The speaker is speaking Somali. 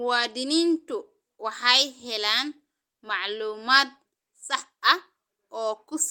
Muwaadiniintu waxay helaan macluumaad sax ah oo ku